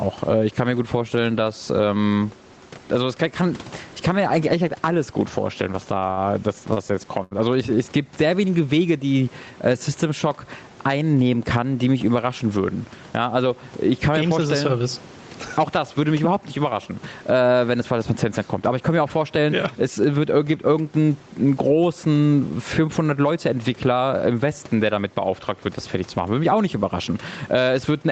auch. Äh, ich kann mir gut vorstellen, dass. Ähm, also kann, kann, ich kann mir eigentlich ehrlich alles gut vorstellen, was da, das, was jetzt kommt. Also ich, es gibt sehr wenige Wege, die äh, System Shock einnehmen kann, die mich überraschen würden. Ja, also ich kann Games mir vorstellen. As a Service. Auch das würde mich überhaupt nicht überraschen, äh, wenn es von Tencent kommt. Aber ich kann mir auch vorstellen, ja. es wird, gibt irgendeinen großen 500-Leute-Entwickler im Westen, der damit beauftragt wird, das fertig zu machen. Würde mich auch nicht überraschen. Äh, es wird